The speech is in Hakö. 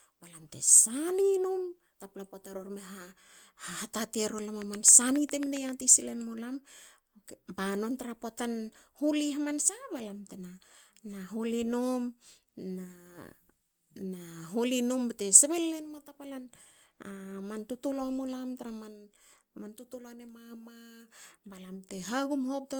balam te sani num. Tapla pota. rorme hatati eru lam a man sani temne yati silen mulam. ba non tra potan huli hamansa. balam tena huli num na huli num bte sbe lol enma tapalan man tutulua mulam tra man tutuluane mama. balam te hagum hobto